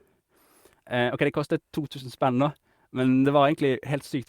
OK, det kostet to tusen spenn, da, men det var egentlig helt sykt